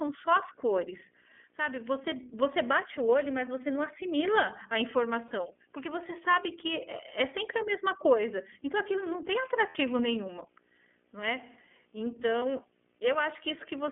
são só as cores. Sabe, você, você bate o olho, mas você não assimila a informação, porque você sabe que é é sempre a mesma coisa. Então aquilo não tem atrativo nenhuma, não é? Então, eu acho que isso que